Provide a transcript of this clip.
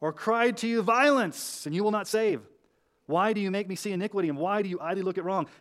Or cry to you violence and you will not save? Why do you make me see iniquity, and why do you idly look at wrong?